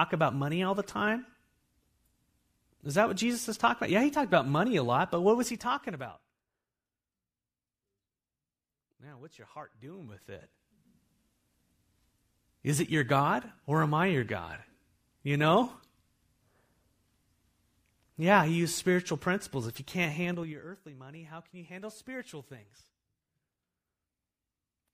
talk about money all the time, is that what Jesus is talking about? Yeah, he talked about money a lot, but what was he talking about? Now, what's your heart doing with it? Is it your God or am I your God? You know? Yeah, he used spiritual principles. If you can't handle your earthly money, how can you handle spiritual things?